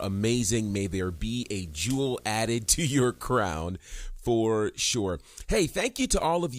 amazing. May there be a jewel added to your crown for sure. Hey, thank you to all of